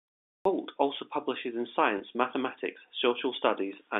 Holt also publishes in science, mathematics, social studies, and